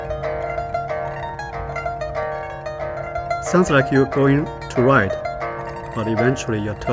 Sounds like you're going to right, but eventually you're